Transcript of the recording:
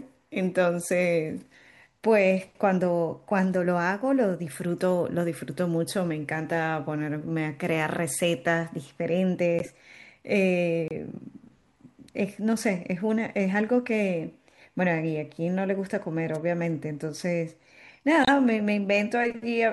Entonces, pues cuando, cuando lo hago lo disfruto, lo disfruto mucho. Me encanta ponerme a crear recetas diferentes. Eh, es- no sé, es una, es algo que, bueno, y aquí no le gusta comer, obviamente. Entonces, nada, me, me invento allí a